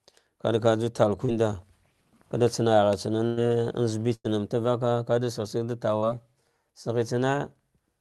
kaɗa ka ie jusa talkwenda kaɗa tsanar ghat sane ane zabe tsome mata kaka kaɗa shighe sag ɗa tanwai saghe tsane